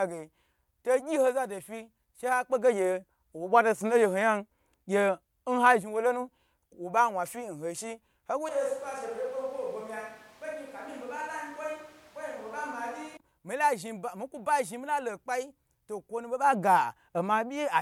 togyi ho zado fi she ha kpege owo bwa to snu lo ngyeho yan, gye nha zhni wo lonu wo ba wan fi wo ho shi, hoku gye scholarship yenkwo bo gwo miyagi kpekni apin mi bo ba la yinkwo yi kpekni wobo ba ma byi yin mila zhni ba miku ba zhni mila lo n kpaiyi to nkwo nu bo ba ga omabyi